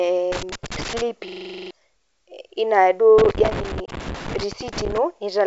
eslip [ih] inaduo yani receipt ino